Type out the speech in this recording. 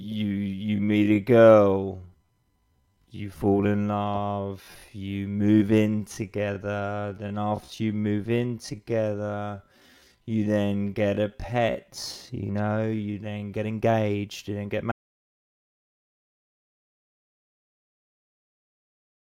you, you meet a girl, you fall in love, you move in together. Then after you move in together, you then get a pet. You know, you then get engaged, you then get